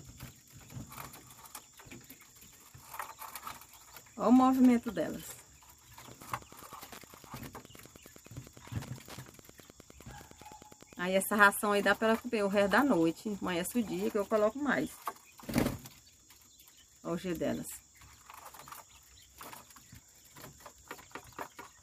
Olha o movimento delas. Aí essa ração aí dá para ela comer o resto da noite. Amanhece o dia que eu coloco mais. Olha o G delas.